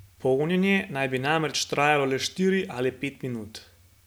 Polnjenje naj bi namreč trajalo le štiri ali pet minut.